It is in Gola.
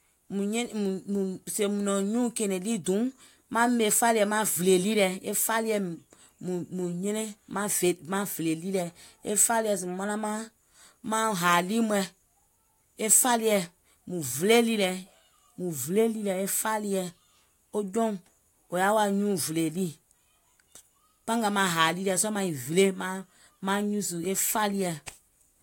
mùŋ nɔ̀ŋ nyuùŋ kɛ̀ɛ̀nɛ̀ŋ ɗì duum, maŋ ɓèmè fàliɛ̀ maŋ vìlè ɗì lɛ, e fàliɛ̀ mùŋ nyɛnɛŋ maŋ vìlè ɗì lɛ, e fàliɛ̀ sèè manaŋ maŋ hàà ɗì mɔ̀ɛ̀, e fàliɛ̀, mùŋ vilè ɗì lɛ, mùŋ vilè ɗì lɛ e fàliɛ̀, o jɔùŋ wò yaà wa nyuùŋ vìlè ɗì, pangàà maŋ hàà ɗì lɛ sɔɔ̀ maiŋ vilè, maŋ ùùsù e fàliɛ̀.